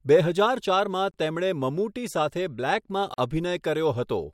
બે હજાર ચારમાં તેમણે મમૂટી સાથે બ્લેકમાં અભિનય કર્યો હતો.